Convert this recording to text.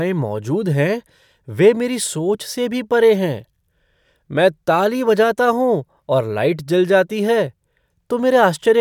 मौजूद हैं वे मेरी सोच से भी परे हैं। मैं ताली बजाता हूँ और लाइट जल जाती है तो मेरे आश्चर्य